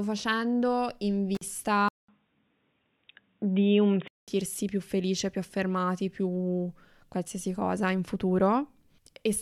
facendo in vista di un sentirsi più felice, più affermati, più qualsiasi cosa in futuro e